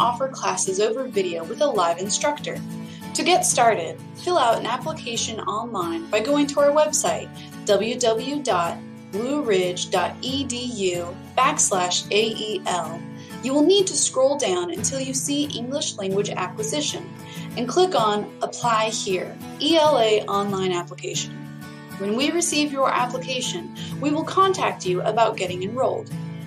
offer classes over video with a live instructor. To get started, fill out an application online by going to our website www.blueridge.edu backslash AEL you will need to scroll down until you see English Language Acquisition and click on Apply Here, ELA Online Application. When we receive your application, we will contact you about getting enrolled.